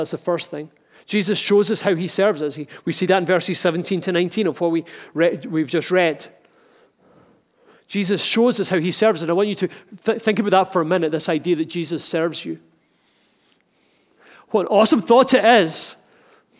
That's the first thing. Jesus shows us how he serves us. He, we see that in verses 17 to 19 of what we we've just read. Jesus shows us how he serves. And I want you to th- think about that for a minute this idea that Jesus serves you. What an awesome thought it is